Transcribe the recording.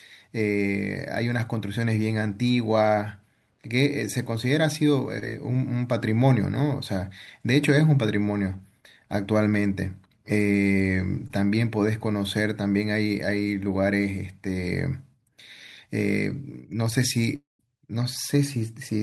eh, hay unas construcciones bien antiguas que eh, se considera ha sido eh, un, un patrimonio, ¿no? O sea, de hecho es un patrimonio actualmente. Eh, también podés conocer, también hay, hay lugares, este eh, no sé si, no sé si, si,